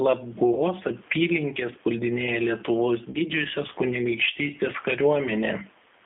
Labguvos apylinkes puldinėjo Lietuvos Didžiosios Kunigaikštystės kariuomenė.